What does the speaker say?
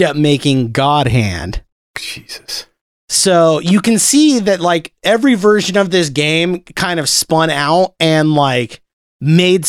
up making God Hand. Jesus. So you can see that like every version of this game kind of spun out and like made